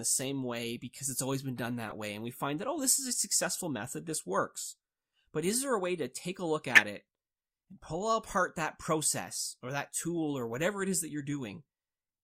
the same way because it's always been done that way. And we find that, oh, this is a successful method, this works. But is there a way to take a look at it and pull apart that process or that tool or whatever it is that you're doing